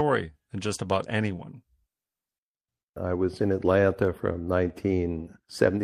story than just about anyone. I was in Atlanta from 1975